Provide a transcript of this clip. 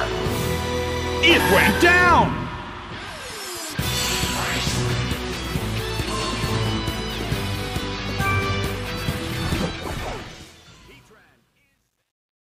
It went down! Heatran is sent out.